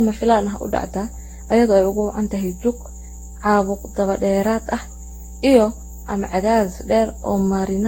lama filaan ah u dhacdaa iyadoo ay ugu wacan tahay jug, caabuq dabadheeraad ah iyo/ama cadaadis dheer oo marinnada